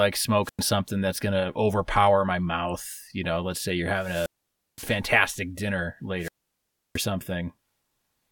like smoking something that's going to overpower my mouth. You know, let's say you're fantastic dinner later something.